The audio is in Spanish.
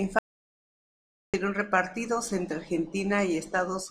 infancia estuvieron repartidos entre Argentina y Estados